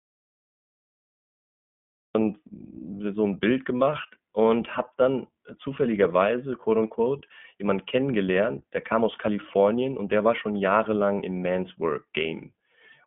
dann so ein Bild gemacht und habe dann zufälligerweise, quote unquote, jemanden kennengelernt, der kam aus Kalifornien und der war schon jahrelang im Man's Work Game.